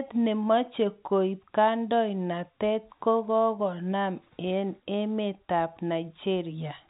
nemoche koib kadoinatet kokokonam eng emetab Nigeria.